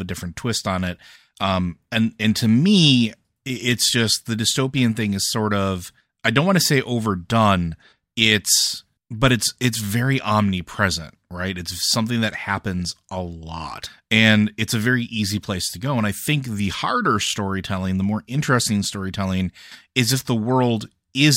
a different twist on it. Um, and and to me, it's just the dystopian thing is sort of I don't want to say overdone. It's but it's it's very omnipresent right it's something that happens a lot and it's a very easy place to go and i think the harder storytelling the more interesting storytelling is if the world